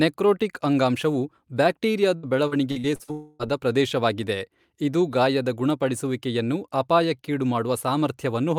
necrotic ಅಂಗಾಂಶವು ಬ್ಯಾಕ್ಟೀರಿಯಾದ ಬೆಳವಣಿಗೆಗೆ ಸೂಕ್ತವಾದ ಪ್ರದೇಶವಾಗಿದೆ, ಇದು ಗಾಯದ ಗುಣಪಡಿಸುವಿಕೆಯನ್ನು ಅಪಾಯಕ್ಕೀಡುಮಾಡುವ ಸಾಮರ್ಥ್ಯವನ್ನು